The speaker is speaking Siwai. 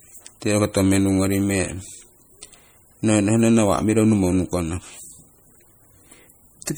tii ongoto menu ngori meng no nohno nawa' miro numo nukono. Tiki